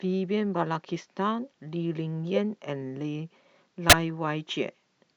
Vivian Balakrishnan Lee Ling Yen and Lai Weijie